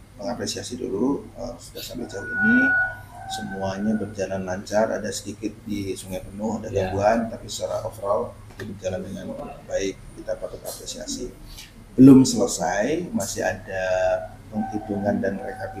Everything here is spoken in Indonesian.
mengapresiasi dulu uh, sudah sampai jauh ini semuanya berjalan lancar ada sedikit di sungai penuh ada iya. gangguan yeah. tapi secara overall itu berjalan dengan baik kita patut apresiasi belum selesai masih ada penghitungan dan